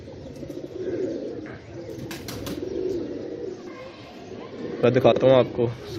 मैं दिखाता हूँ आपको